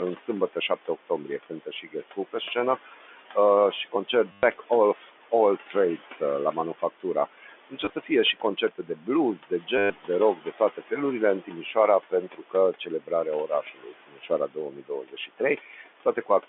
în sâmbătă 7 octombrie cântă și Guess Who pe scenă uh, și concert Jack Olf All Trades uh, la Manufactura. Deci o să fie și concerte de blues, de jazz, de rock, de toate felurile în Timișoara pentru că celebrarea orașului Timișoara 2023, toate cu acces